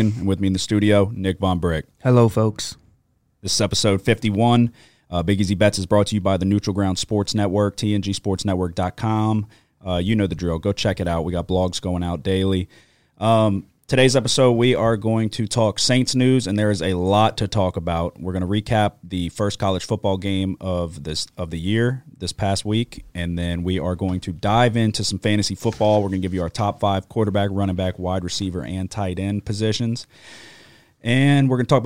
and with me in the studio, Nick Von Brick. Hello, folks. This is episode 51. Uh, Big Easy Bets is brought to you by the Neutral Ground Sports Network, tngsportsnetwork.com. Uh, you know the drill. Go check it out. We got blogs going out daily. Um, Today's episode, we are going to talk Saints news, and there is a lot to talk about. We're going to recap the first college football game of this of the year this past week, and then we are going to dive into some fantasy football. We're going to give you our top five quarterback, running back, wide receiver, and tight end positions, and we're going to talk